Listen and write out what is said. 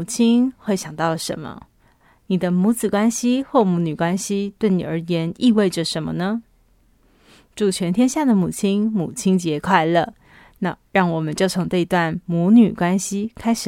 亲会想到了什么？你的母子关系或母女关系对你而言意味着什么呢？祝全天下的母亲母亲节快乐！那让我们就从这段母女关系开始